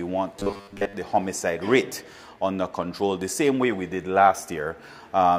want to get the homicide rate under control the same way we did last year. Um,